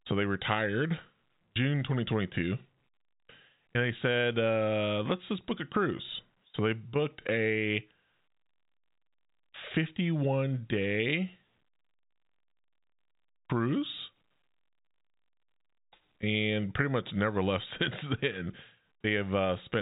So they retired June 2022. And they said, uh, let's just book a cruise. So they booked a 51 day cruise and pretty much never left since then. They have uh, spent